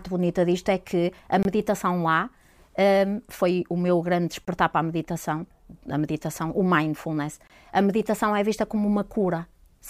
bonita disto é que a meditação lá um, ehm, foi o meu grande despertar para a meditação, a meditação, o mindfulness. A meditação é vista como uma cura,